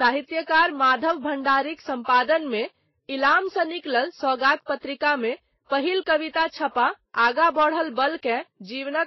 साहित्यकार माधव भण्डारीक सम्पादनमे इलामसँ निकलल सौगात पत्रिकामे पहिल कविता छपा आगाँ बढ़ल बल केँ जीवनक